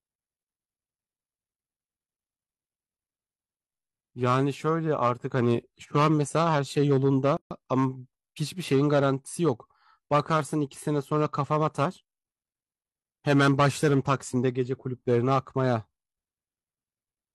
Yani şöyle artık hani şu an mesela her şey yolunda ama hiçbir şeyin garantisi yok. Bakarsın iki sene sonra kafam atar. Hemen başlarım Taksim'de gece kulüplerine akmaya.